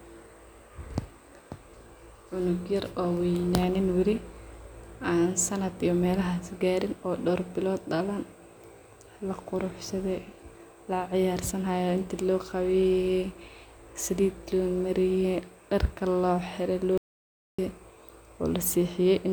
cunug yaar oo waynaniy wali aan sanaad iyo melahaas qaarin oo door bilowod dalaan laquruxsadhe laciyarsinayo intii loo qaweeye saliid loo mariye darka loo xiire loo oo lasexiye